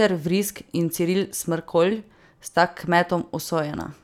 Vrisk in Ciril Smrkolj sta kmetom usojena.